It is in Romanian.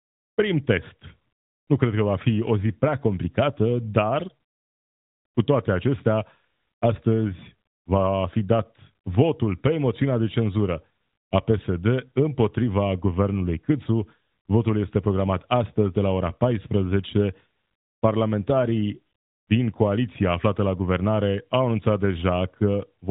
prim test. Nu cred că va fi o zi prea complicată, dar cu toate acestea, astăzi va fi dat votul pe moțiunea de cenzură a PSD împotriva guvernului Câțu. Votul este programat astăzi de la ora 14 Parlamentarii din coaliția aflată la guvernare au anunțat deja că vor